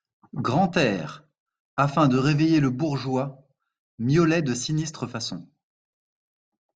Grantaire, afin de réveiller le bourgeois, miaulait de sinistre façon.